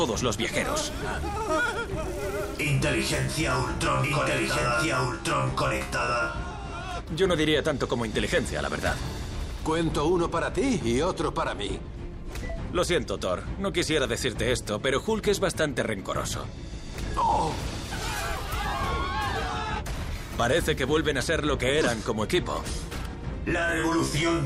todos los viajeros. Inteligencia Ultron Inteligencia Ultron conectada. Yo no diría tanto como inteligencia, la verdad. Cuento uno para ti y otro para mí. Lo siento, Thor. No quisiera decirte esto, pero Hulk es bastante rencoroso. Parece que vuelven a ser lo que eran como equipo. La revolución